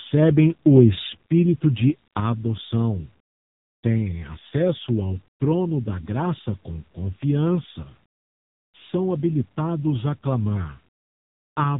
Recebem o espírito de adoção. Têm acesso ao trono da graça com confiança. São habilitados a clamar: